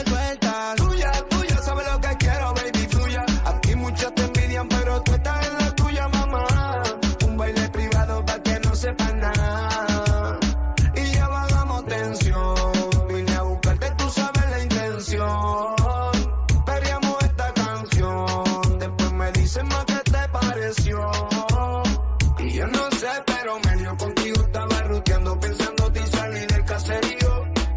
más que te pareció. Y yo no sé, pero